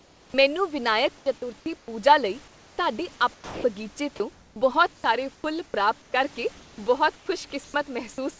ਮੈਨੂੰ ਵਿਨਾਇਕ ਚਤੁਰਥੀ ਪੂਜਾ ਲਈ ਸਾਡੇ ਆਪਣੇ ਬਗੀਚੇ ਤੋਂ ਬਹੁਤ ਸਾਰੇ ਫੁੱਲ ਪ੍ਰਾਪਤ ਕਰਕੇ ਬਹੁਤ ਖੁਸ਼ਕਿਸਮਤ ਮਹਿਸੂਸ